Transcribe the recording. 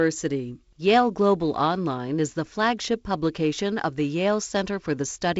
University. Yale Global Online is the flagship publication of the Yale Center for the Study